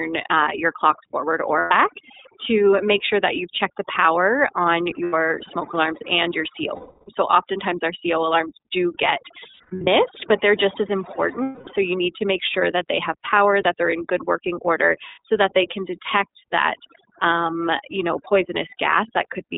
uh, your clocks forward or back to make sure that you've checked the power on your smoke alarms and your CO So oftentimes our CO alarms do get missed, but they're just as important. So you need to make sure that they have power, that they're in good working order, so that they can detect that, um, you know, poisonous gas that could be